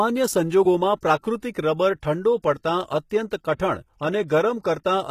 સામાન્ય સંજોગોમાં પ્રાકૃત્રિક રબ્બર ઠંડો પડતા અત્યંત કઠણ અને ગરમ કરતાં